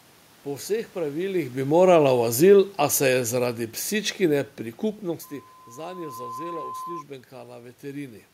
Po vseh pravilih bi morala v azil, a se je zaradi psičkine prikupnosti zanjo zavzela uslužbenka na veterini.